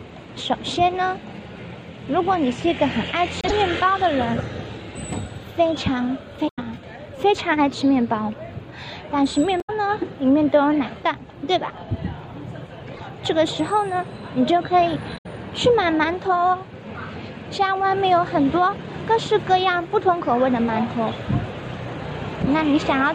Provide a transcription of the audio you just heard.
首先呢，如果你是一个很爱吃面包的人，非常非非常爱吃面包，但是面呢里面都有奶蛋，对吧？这个时候呢，你就可以。去买馒头，像外面有很多各式各样、不同口味的馒头。那你想要